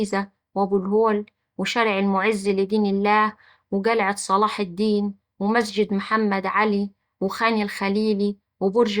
وأبو الهول وشارع المعز لدين الله وقلعة صلاح الدين ومسجد محمد على وخان الخليلي وبرج